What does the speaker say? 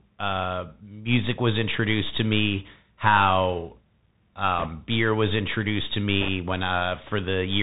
uh, music was introduced to me, how um, beer was introduced to me when uh, for the years